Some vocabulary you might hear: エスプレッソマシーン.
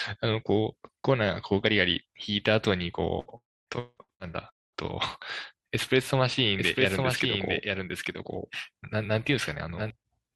あの、こう、コーナー、こう、ガリガリ引いた後に、こと、なんだ、と、エスプレッソマシーンでやるんですけど、こう、なん、なんていうんですかね、あの、